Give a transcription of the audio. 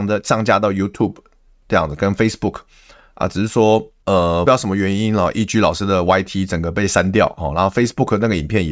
的上架到 YouTube 这样子，跟 Facebook 啊，只是说呃，不知道什么原因了，易居老师的 YT 整个被删掉哦，然后 Facebook 那个影片